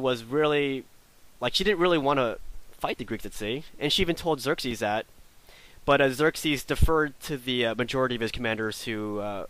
was really, like, she didn't really want to fight the Greeks at sea, and she even told Xerxes that but uh, Xerxes deferred to the uh, majority of his commanders who uh,